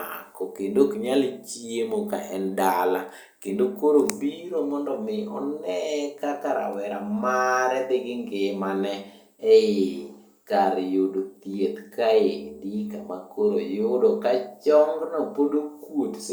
omako kendo ok nyal chiemo ka en dala kendo koro obiro mondo omi one kaka rawera mare dhi gi ngima ne e kar yudo thieth kaendi kama koro oyudo ka chongno pod okuot